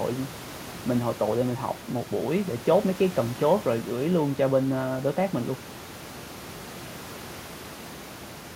hội mình hội tụ lên mình học một buổi để chốt mấy cái cần chốt rồi gửi luôn cho bên ờ, đối tác mình luôn